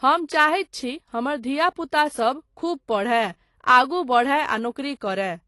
हम चाहैत छी हमर धिया पूता सब खूब पढ़य, आगू बढ़य आ नौकरी करय।